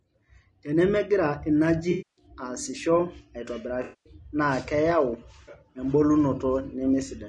tenemegira ina gene aasisho aitobiraki naa keyau ebulunoto neme sidai.